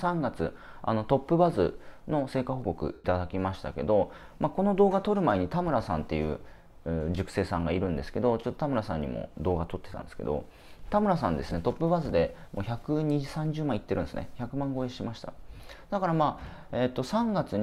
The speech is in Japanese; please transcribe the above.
3月、あのトップバズの成果報告ただきましたけど、まあ、この動画撮る前に田村さんっていう、塾生さんがいるんですけど、ちょっと田村さんにも動画撮ってたんですけど、田村さんですねトップバズでもう12030万いってるんですね100万超えしましただからまあ、えー、と3月